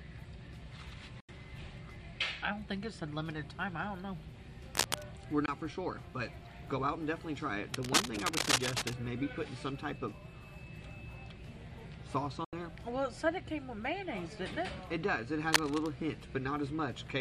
I don't think it's a limited time. I don't know we're not for sure, but go out and definitely try it. The one thing I would suggest is maybe putting some type of sauce on there. Well, it said it came with mayonnaise, didn't it? It does. It has a little hint, but not as much.